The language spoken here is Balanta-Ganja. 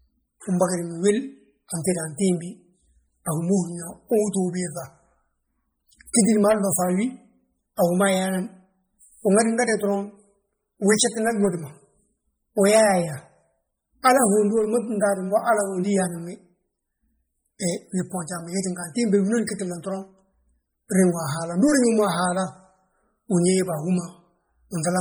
unbagi riŋ wil, anŧida antimbi, a wi ma húrin yaa, uu ttu biiŧa. Ggítidi maa lloŧi a wi, a wi ma ayaa nan, uŋadiŋade doroŋ, uwejetna glodi ma uyaa yaa: Hala a hondi wi a ngaadim bo, hala a hondi hi yaani wi, he wii bboonji hamma, wee tínga antimbi winooni gitilinan doroŋ riŋi wi a Haala ndu uriŋ wi a Haala, wi nyéebi a hú ma, win talanŧi